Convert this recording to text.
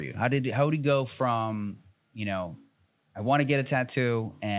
you? How did how did you go from you know I want to get a tattoo and